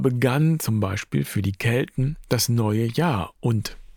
begann zum Beispiel für die Kelten das neue Jahr und